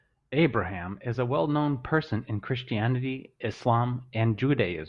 Abraham is a well known person in Christianity, Islam and Judaism.